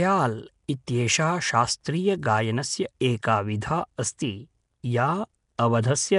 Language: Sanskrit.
ख़याल् इत्येषा शास्त्रीयगायनस्य एका विधा अस्ति या अवधस्य